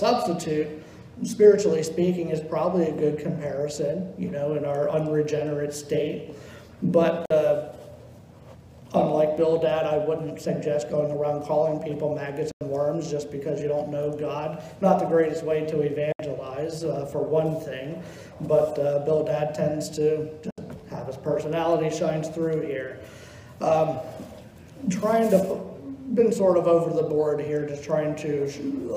substitute, spiritually speaking, is probably a good comparison, you know, in our unregenerate state. But uh, Unlike Bildad, I wouldn't suggest going around calling people maggots and worms just because you don't know God. Not the greatest way to evangelize, uh, for one thing, but uh, Dad tends to just have his personality shines through here. Um, trying to, been sort of over the board here, just trying to